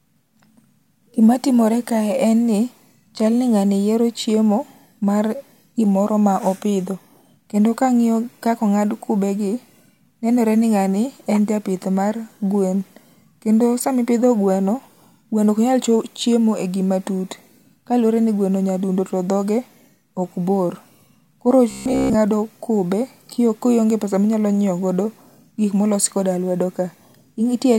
Gimatimore kae, en ni chal ni ng'ani yiero chiemo mar gimoro ma opidho. Kendo ka ang'iyo kaka ong'ad kubegi, nenore ni ng'ani en japith mar gwen. Kendo sama ipidho gweno, gweno ok nyal chiemo e gima tut kaluwore ni gweno nyadundo to dhoge ok bor. Koro chuni ni ing'ado kube kionge pesa minyalo nyiewo godo gik molos koda lwedo ka. Itiyo